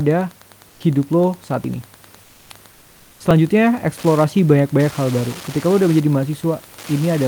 pada hidup lo saat ini Selanjutnya, eksplorasi banyak-banyak hal baru. Ketika lo udah menjadi mahasiswa, ini adalah